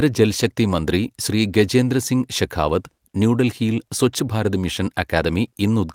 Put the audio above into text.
ജൽ ശക്തി മന്ത്രി ശ്രീ ഗജേന്ദ്ര സിങ് ശെഖാവത്ത് ന്യൂഡൽഹിയിൽ Swachh Bharat mission academy ഇന്ന്